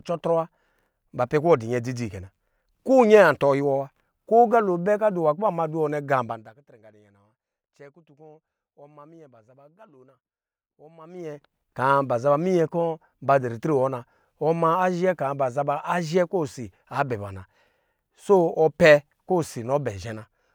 kucɔ trɔ wa ba pɛ kɔ wɔ du nyɛ dzi dzi kɛ na ko nyɛ atɔ nyi wɔ wa ko agalo abɛ kɔ ba ma duwɔ nɛ gaa ban daki trɛ munɔ wa cɛkutun kɔ ɔma minyɛ baza ba aga lo na ɔma minyɛ kaa ba za ba minyɛ kɔ ba du ritre wɔ na ɔma azhɛ kaa ba za ba azhɛ kɔ osi abɛ bɛ ba na so ɔpɛ kɔ osi nɔ bɛ ba na